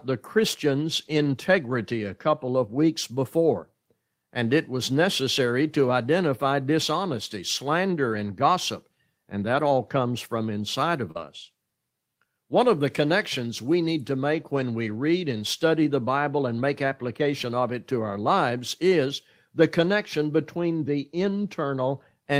the Christian's integrity a couple of weeks before, and it was necessary to identify dishonesty, slander, and gossip, and that all comes from inside of us. One of the connections we need to make when we read and study the Bible and make application of it to our lives is the connection between the internal